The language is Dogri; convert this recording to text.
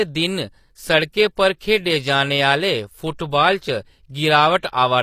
दिन सड़कें पर खेढे जाने आह्‌‌‌ले फुटबाल च गिरावट